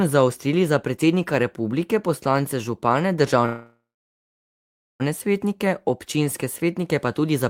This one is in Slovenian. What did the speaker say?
zaostrili za predsednika republike, poslance, župane, državne svetnike, občinske svetnike pa tudi za